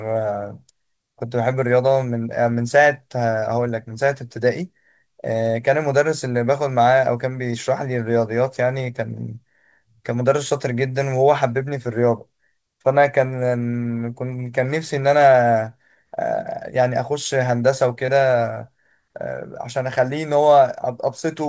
آه كنت بحب الرياضة من آه من ساعة آه، هقول لك من ساعة ابتدائي آه، كان المدرس اللي باخد معاه او كان بيشرح لي الرياضيات يعني كان كان مدرس شاطر جدا وهو حببني في الرياضه فانا كان كنت كان نفسي ان انا آه، يعني اخش هندسه وكده آه، عشان اخليه ان هو أب- ابسطه